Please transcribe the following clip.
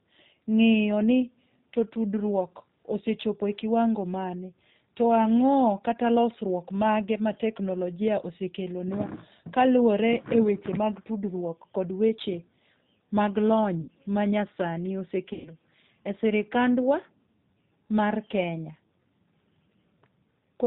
ng'iyo ni to tudruok osechopo e kiwango mane, to ang'o kata losruok mage ma teknolojia osekelonua kaluwore e weche mag tudruok kod weche mag lony manyasani osekelo e sirkandwa mar Kenya.